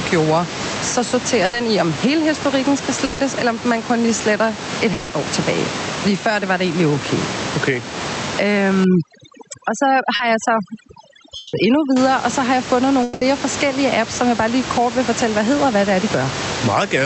gjorde. Så sorterer den i, om hele historikken skal slettes, eller om man kun lige sletter et år tilbage. Fordi før det var det egentlig okay. Okay. Øhm, og så har jeg så kigget endnu videre, og så har jeg fundet nogle flere forskellige apps, som jeg bare lige kort vil fortælle, hvad hedder og hvad det er, de gør. Meget gerne.